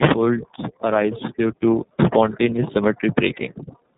manifolds arise due to spontaneous symmetry breaking.